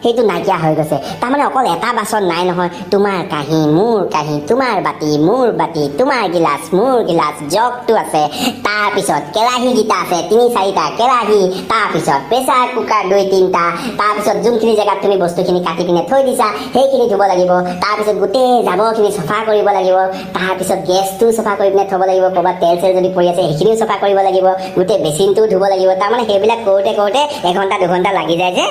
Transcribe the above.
সেইটো নাইকিয়া হৈ গৈছে তাৰমানে অকল এটা বাচন নাই নহয় তোমাৰ কাঁহী মোৰ কাঁহী তোমাৰ বাতি মোৰ বাতি তোমাৰ গিলাচ মোৰ গিলাচ জগটো আছে তাৰপিছত কেৰাহীকেইটা আছে তিনি চাৰিটা কেৰাহী তাৰপিছত প্ৰেছাৰ কুকাৰ দুই তিনিটা তাৰপিছত যোনখিনি জেগাত তুমি বস্তুখিনি কাটি পিনে থৈ দিছা সেইখিনি ধুব লাগিব তাৰপিছত গোটেই জাবৰখিনি চফা কৰিব কৰিব লাগিব তাৰপিছত গেছটো চফা কৰি পিনে থ'ব লাগিব ক'ৰবাত তেল চেল যদি পৰি আছে সেইখিনিও চফা কৰিব লাগিব গোটেই মেচিনটোও ধুব লাগিব তাৰমানে সেইবিলাক কৰোঁতে কৰোঁতে এঘণ্টা দুঘণ্টা লাগি যায় যে